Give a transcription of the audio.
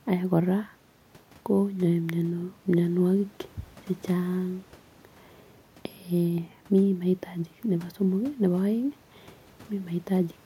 Aya koraa konyor mionwek chechang eeh mii maitaji nebo somok nebo oengi mii maitaji